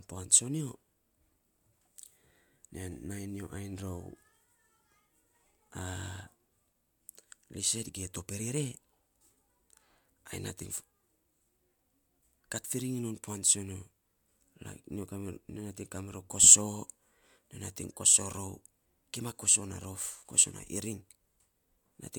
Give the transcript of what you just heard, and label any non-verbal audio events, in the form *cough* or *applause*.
puan tsonyo *noise* ge nai nyo ainy ror *hesitation* liset ge toperere ai nating kat firing non puan tsomyo *hesitation* nainy nyi kamirou kusoo. Nyo nating kosoo rou, kima kosoo na rof kosoo na iring nating